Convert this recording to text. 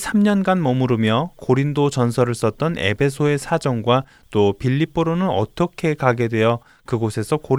3년간 머무르며 고린도 전설을 썼던 에베소의 사정과 또 빌립보로는 어떻게 가게 되어 그곳에서